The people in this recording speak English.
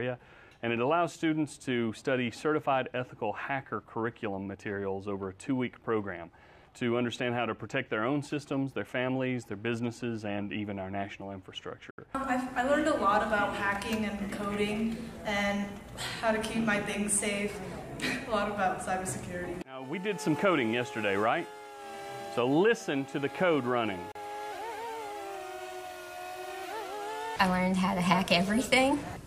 and it allows students to study certified ethical hacker curriculum materials over a two-week program to understand how to protect their own systems, their families, their businesses, and even our national infrastructure. I've, I learned a lot about hacking and coding and how to keep my things safe, a lot about cybersecurity. Now, we did some coding yesterday, right? So listen to the code running. I learned how to hack everything.